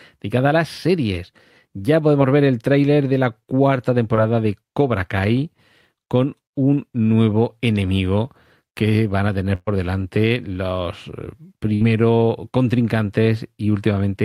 dedicada a las series ya podemos ver el tráiler de la cuarta temporada de Cobra Kai con un nuevo enemigo que van a tener por delante los eh, primero contrincantes y últimamente